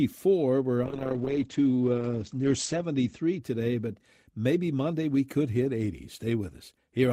54. We're on our way to uh, near 73 today, but maybe Monday we could hit 80. Stay with us here